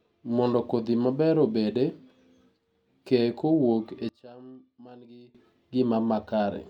mondo kodhi maber obede, ke kowuk e cham man gi ngimamakare